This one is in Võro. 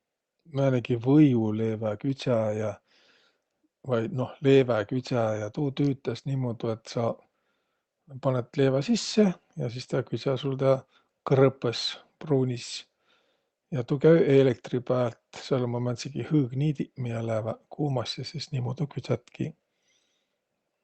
Määnegi võiuleeväküdsäjä vai noh, leeväküdsäjä. Tuu tüütäs niimuudu, et sa panõt leevä sisse ja sis tä küdsä sul tää krõpõs, pruunis. Ja tuu käü eelektri päält. Sääl ummaq määntsegiq hõõgniidiq, miä lääväq kuumas ja sis niimuudu küdsäkiq.